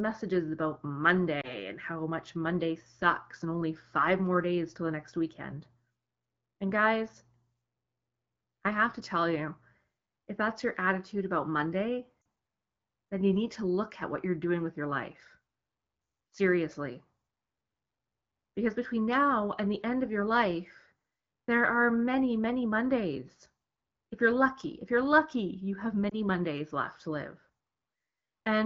messages about Monday and how much Monday sucks and only 5 more days till the next weekend. And guys, I have to tell you, if that's your attitude about Monday, then you need to look at what you're doing with your life. Seriously. Because between now and the end of your life, there are many, many Mondays. If you're lucky, if you're lucky, you have many Mondays left to live. And